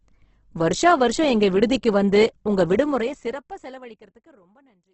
வருஷா வருஷம் எங்க விடுதிக்கு வந்து உங்க விடுமுறைய சிறப்பா செலவழிக்கறதுக்கு ரொம்ப நன்றி.